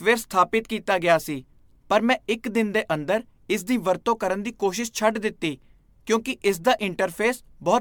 ਸਥਾਪਿਤ ਕੀਤਾ ਗਿਆ ਸੀ ਪਰ ਮੈਂ ਇੱਕ ਦਿਨ ਦੇ ਅੰਦਰ ਇਸਦੀ ਵਰਤੋਂ ਕਰਨ ਦੀ ਕੋਸ਼ਿਸ਼ ਛੱਡ ਦਿੱਤੀ ਕਿਉਂਕਿ ਇਸਦਾ ਇੰਟਰਫੇਸ ਬਹੁਤ